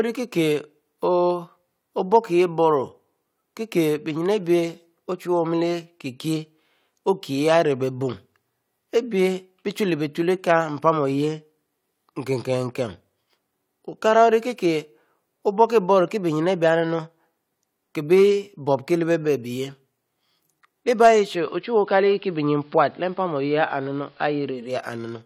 orikieh. obokiehboro kikieh biepen abieh ochuwue omieh kikieh okiyah arieh wubung abieh bieaulebetule ikieh mpan oyieh nkinkin okara orikieh, kieh bi-yen kieh bokieh leh-bebieh abeyeh leh abieh yeh chi ochuwe okileyehkieh beyen pute leh mpan ahieh aiehreh nunu